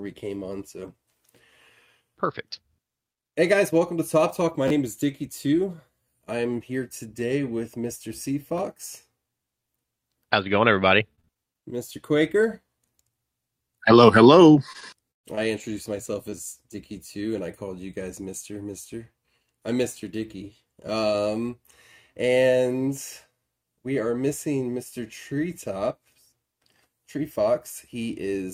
we came on, so Perfect. Hey guys, welcome to Top Talk. My name is Dicky Two. I'm here today with Mr. C Fox. How's it going, everybody? Mr. Quaker. Hello, hello. I introduced myself as Dicky Two, and I called you guys Mister, Mister. I'm Mister Dicky. Um, and we are missing Mr. Treetop, Tree Fox. He is